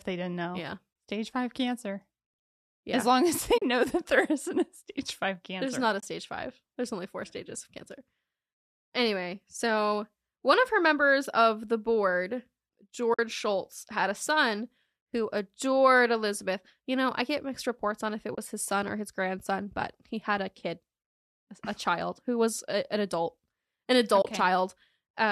they didn't know. Yeah. Stage five cancer. Yeah. As long as they know that there isn't a stage five cancer. There's not a stage five. There's only four stages of cancer. Anyway, so one of her members of the board, George Shultz, had a son who adored Elizabeth. You know, I get mixed reports on if it was his son or his grandson, but he had a kid, a, child who was a, an adult, an adult okay. child,